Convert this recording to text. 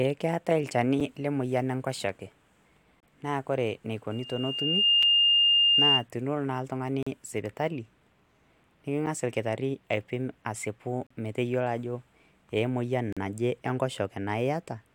Ekeatae lchenu le moyian enkosheke naaa kore neikoni tenetumi naa tenilo naa ltungani sipitali nikingas lkitari aipim aisipu meteyolo ajo eemoyian naje enkoshoke naa ieta,